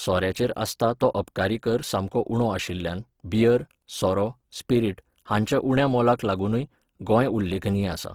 सोऱ्याचेर आसता तो अबकारी कर सामको उणो आशिल्ल्यान बियर, सोरो, स्पिरिट हांच्या उण्या मोलाक लागूनय गोंय उल्लेखनीय आसा.